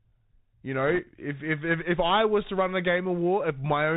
You know, if if if, if I was to run a Game Award, if my own